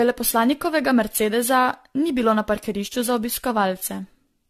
Veleposlanikovega mercedesa ni bilo na parkirišču za obiskovalce.